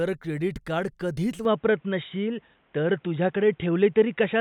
जर credit card कधीच वापरत नसशील तर तुझ्याकडे ठेवले तरी कशाला